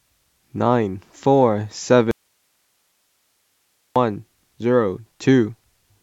nine four seven one zero two